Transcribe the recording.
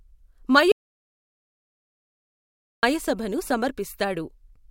మయుడు మయసభను సమర్పిస్తాడు.